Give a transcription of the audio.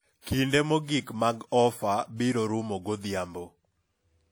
kinde mogik mag ofa. obiro rumo godhiambo